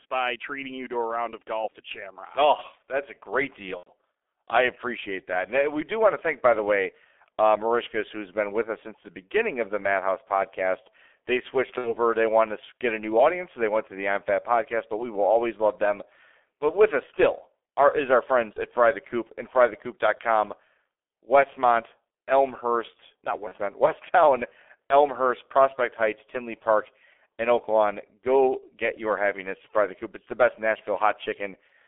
by treating you to a round of golf at Shamrock. Oh, that's a great deal. I appreciate that, and uh, we do want to thank, by the way, uh, Marishkas, who's been with us since the beginning of the Madhouse podcast. They switched over. They wanted to get a new audience, so they went to the I'm Fat podcast. But we will always love them. But with us still are is our friends at Fry the Coop and FryTheCoop.com, Westmont, Elmhurst, not Westmont, Westtown, Elmhurst, Prospect Heights, Tinley Park, and Oak Lawn. Go get your happiness at Fry the Coop. It's the best Nashville hot chicken